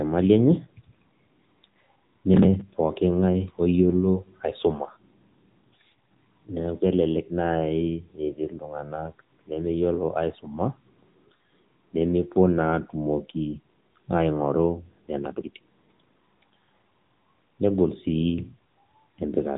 enyamali enye nemepoki ngae oyiolo aisuma ebaki netii ltunganak lemeyiolo aisuma nemepuo na atumoki aingoru nona tokitin negol si empikata